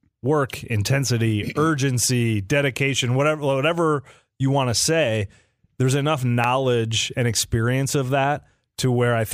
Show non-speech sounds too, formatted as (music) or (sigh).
work, intensity, (clears throat) urgency, dedication, whatever whatever you want to say, there's enough knowledge and experience of that to where I